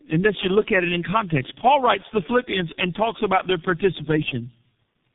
unless you look at it in context. Paul writes the Philippians and talks about their participation.